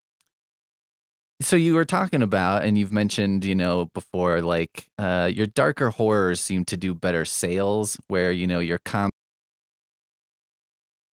so you were talking about, and you've mentioned, you know, before, like uh, your darker horrors seem to do better sales, where you know your comedy